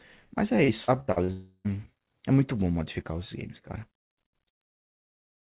Mas é isso, sabe, Thales? é muito bom modificar os games, cara.